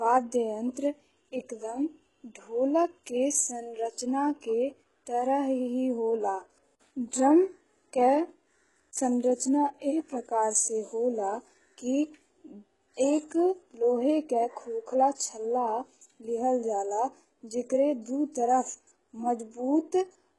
वाद्य यंत्र एकदम ढोलक के संरचना के तरह ही होला। ड्रम के संरचना एह प्रकार से होला कि एक लोहे के खोखला छल्ला लिहल जाला जेकरे दू तरफ मजबूत